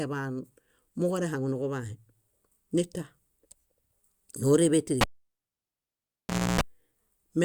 moġurehaŋuniġuḃãhe. Nita. Nóreḃe tíri